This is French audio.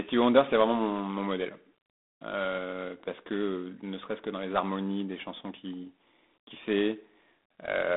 Stevie Wonder, c'est vraiment mon, modèle. parce que ne serait-ce que dans les harmonies des chansons qu'il qui fait,